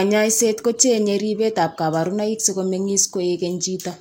Kanyoiset ko cheng'e ribetab kabarunoik sikomeng'is koek keny chito